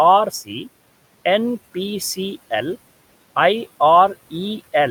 R C, N P C L, I R E L,